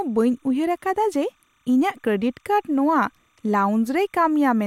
ᱦᱚᱸ ᱵᱟᱹᱧ ᱩᱭᱦᱟᱹᱨ ᱟᱠᱟᱫᱼᱟ ᱡᱮ ᱤᱧᱟᱹᱜ ᱠᱨᱮᱰᱤᱴ ᱠᱟᱨᱰ ᱱᱚᱶᱟ ᱞᱟᱣᱩᱱᱡ ᱨᱮᱭ ᱠᱟᱹᱢᱤᱭᱟ